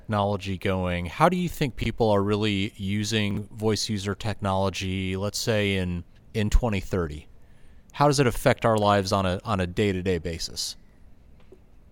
technology going? How do you think people are really using voice user technology, let's say in, in 2030? How does it affect our lives on a, on a day-to-day basis?